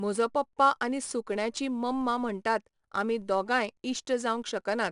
म्हजो पप्पा आनी सुकण्याची मम्मा म्हणटातआमी दोगांय इश्ट जावंक शकनात.